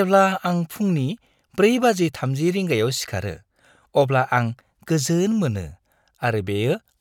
जेब्ला आं फुंनि 4.30 रिंगायाव सिखारो अब्ला आं गोजोन मोनो आरो बेयो